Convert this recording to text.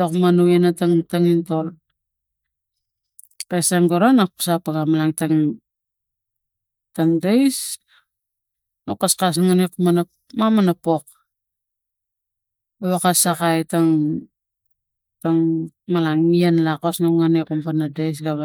manu ina tang tongintol kaseng gura na kasau panga malang tang ten dais nu kaskas ngani kumana mamana pok wewak ta sakai tang tang malng nia lakos ina ngian i kom pana dais gawek